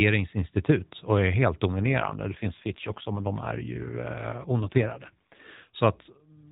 och är helt dominerande. Det finns Fitch också, men de är ju eh, onoterade. Så att